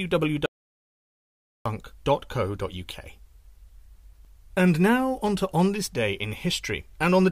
www.talesfromthetrunk.co.uk. And now on to On This Day in History, and on the